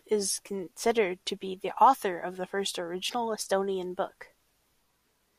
is considered to be the author of the first original Estonian book.